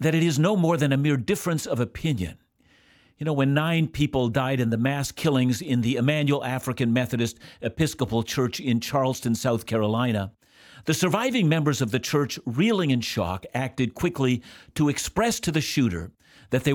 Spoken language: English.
that it is no more than a mere difference of opinion. You know, when nine people died in the mass killings in the Emmanuel African Methodist Episcopal Church in Charleston, South Carolina, the surviving members of the church, reeling in shock, acted quickly to express to the shooter that they